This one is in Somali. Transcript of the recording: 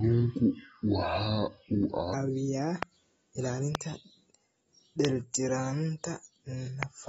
Kalluunku waxa uu caawiyaa ilaalinta dheelitirnaanta